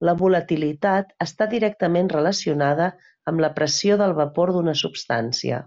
La volatilitat està directament relacionada amb la pressió de vapor d'una substància.